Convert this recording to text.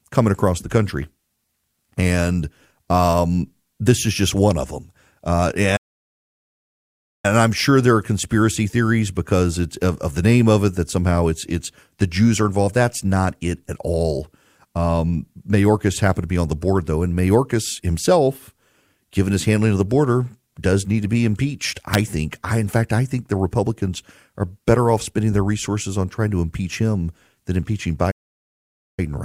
coming across the country, and um, this is just one of them. Uh, and I'm sure there are conspiracy theories because it's of, of, the name of it that somehow it's it's the Jews are involved. That's not it at all. Um, Mayorkas happened to be on the board though, and Mayorkas himself, given his handling of the border, does need to be impeached. I think. I in fact I think the Republicans are better off spending their resources on trying to impeach him than impeaching Biden